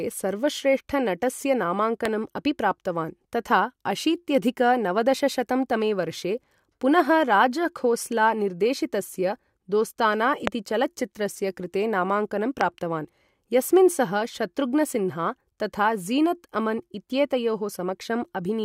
सर्वश्रेष्ठनटस्य नामाङ्कनम् अपि प्राप्तवान् तथा अशीत्यधिक नवदशशतं तमे वर्षे पुनः राजखोस्ला निर्देशितस्य दोस्ताना इति चलच्चित्रस्य कृते नामाङ्कनं प्राप्तवान्, यस्मिन् सः शत्रुघ्नसिन्हा तथा ज़ीनत् अमन् इत्येतयोः समक्षम्